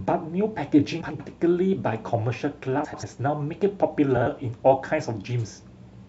but new packaging particularly by commercial clubs has now make it popular in all kinds of gyms